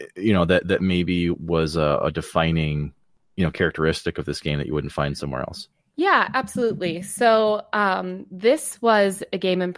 you know, that that maybe was a, a defining you know characteristic of this game that you wouldn't find somewhere else. Yeah, absolutely. So um, this was a game in